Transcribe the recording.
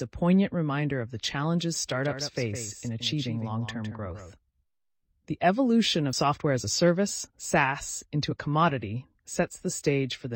a poignant reminder of the challenges startups face in achieving long-term growth. The evolution of software as a service, SaaS, into a commodity sets the stage for the